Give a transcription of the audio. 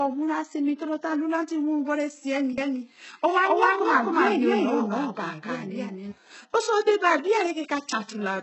kɔ nwuru asime nte nworu bom ensime owa yaa kɔ̄ awee-ra-nor be aka-awee so be awee reka chachula